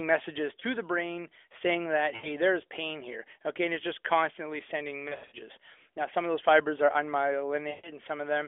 messages to the brain saying that, there's pain here. Okay. And it's just constantly sending messages. Now, some of those fibers are unmyelinated, and some of them